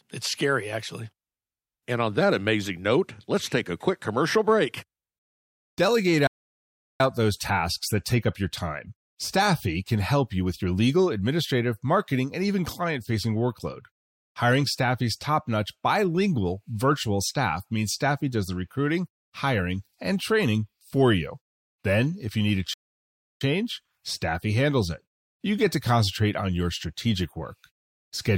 It's scary, actually. And on that amazing note, let's take a quick commercial break. Delegate out those tasks that take up your time. Staffi can help you with your legal, administrative, marketing, and even client facing workload. Hiring Staffi's top notch bilingual virtual staff means Staffi does the recruiting, hiring, and training for you. Then, if you need a change, Staffi handles it. You get to concentrate on your strategic work. Schedule